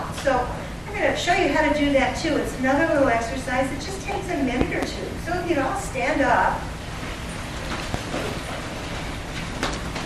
So I'm going to show you how to do that too. It's another little exercise It just takes a minute or two. So if you'd all stand up.